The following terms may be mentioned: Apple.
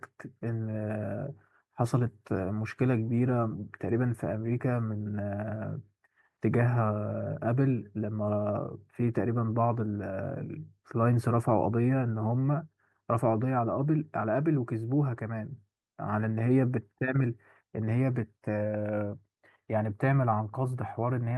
فاكت إن آه، حصلت آه، مشكلة كبيرة تقريبا في أمريكا من آه، تجاه ابل لما في تقريبا بعض الكلاينتس رفعوا قضية ان هم رفعوا قضية على ابل على ابل وكسبوها كمان على ان هي بتعمل ان هي بت آه، يعني بتعمل عن قصد حوار ان هي